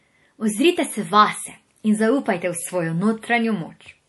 Ozrite se vase in zaupajte v svojo notranjo moč.